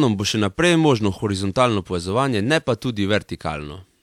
bo še naprej možno horizontalno povezovanje, ne pa tudi vertikalno.